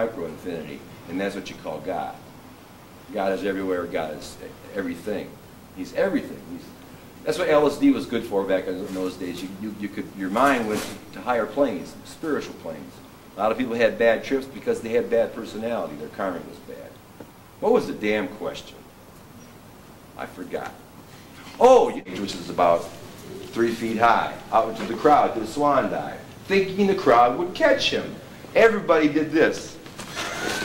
micro infinity, and that's what you call God. God is everywhere. God is everything. He's everything. He's, that's what LSD was good for back in those days. You, you, you could, your mind went to higher planes, spiritual planes. A lot of people had bad trips because they had bad personality. Their karma was bad. What was the damn question? I forgot. Oh, which is about three feet high, out into the crowd, did a swan dive, thinking the crowd would catch him. Everybody did this.